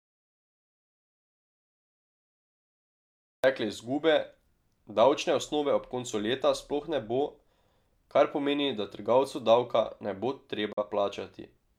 pretekle izgube, davčne osnove ob koncu leta sploh ne bo, kar pomeni, da trgovcu davka ne bo treba plačati.